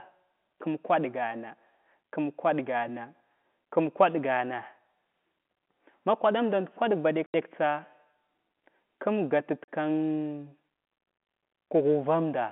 kum kwaɗgana kum kwaɗghana kum kwaɗ gana ma kwaɗan dant kwad ba ɗak-ɗaka kum gətət kan ka huvanda